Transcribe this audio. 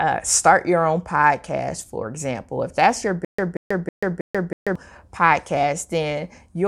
uh, start your own podcast, for example, if that's your bigger podcast, then